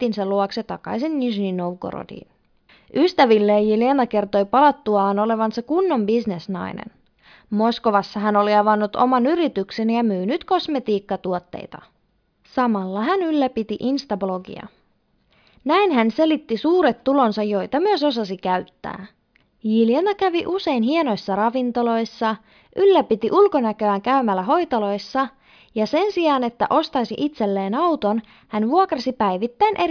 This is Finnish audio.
äitinsä luokse takaisin Nizhny Novgorodiin. Ystävilleen Jiljena kertoi palattuaan olevansa kunnon bisnesnainen. Moskovassa hän oli avannut oman yrityksen ja myynyt kosmetiikkatuotteita. Samalla hän ylläpiti Instablogia. Näin hän selitti suuret tulonsa, joita myös osasi käyttää. Jiljana kävi usein hienoissa ravintoloissa, ylläpiti ulkonäköään käymällä hoitoloissa ja sen sijaan, että ostaisi itselleen auton, hän vuokrasi päivittäin